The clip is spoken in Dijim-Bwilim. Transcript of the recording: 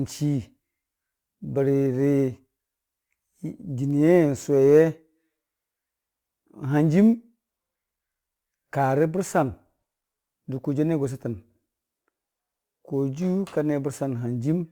n'chii bərirə jənii yaiyə n'sʊweiye n'hanjiim karə bərsan da kojiiyu anee a gʊsətən, kajiiyu ka ne bərsan hanjim